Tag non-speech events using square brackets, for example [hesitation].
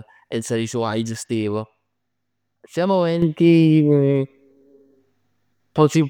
'essa dicere ua ij c' stev. Sia momenti [hesitation] si